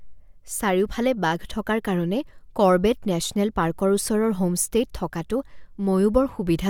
চাৰিওফালে বাঘ থকাৰ কাৰণে কৰবেট নেশ্যনেল পাৰ্কৰ ওচৰৰ হোমষ্টে'ত থকাটো ময়ো বৰ